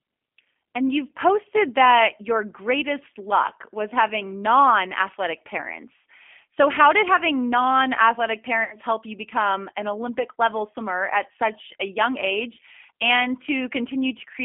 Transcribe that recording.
And you've posted that your greatest luck was having non athletic parents. So, how did having non athletic parents help you become an Olympic level swimmer at such a young age and to continue to create